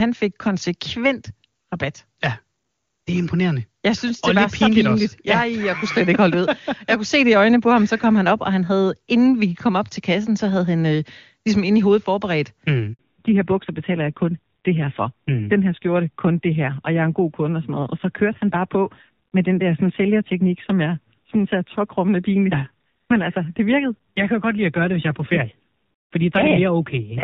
han fik konsekvent rabat. Det er imponerende. Jeg synes, det og var så pinligt. Også. Ja. Jeg, jeg kunne slet ikke holde ud. Jeg kunne se det i øjnene på ham, så kom han op, og han havde, inden vi kom op til kassen, så havde han øh, ligesom inde i hovedet forberedt, mm. de her bukser betaler jeg kun det her for. Mm. Den her skjorte, kun det her, og jeg er en god kunde og sådan noget. Og så kørte han bare på med den der sådan, sælgerteknik, som jeg synes er tokrummende pinligt. Ja. Men altså, det virkede. Jeg kan godt lide at gøre det, hvis jeg er på ferie. Fordi der ja, ja. er det mere okay. Ikke? Der er